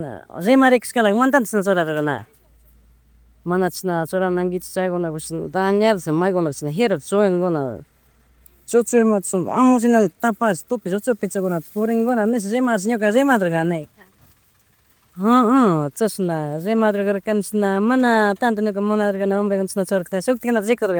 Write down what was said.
rimarikushkala mana tanto chishna churaridurka, mana chishna churanakanckichik chaygunapish dañados maykunaka chishna jiruta churanakuna, chuchu ima chashna amullinalata tapash tukuy lluchu pechogunata purinkuna nesh rimarish ñuka remador kanika. Chashna rimadorkarkanchik chishna mana tanto ñuka munadorkargani wambra chisna churaktash shuktikunata rikudor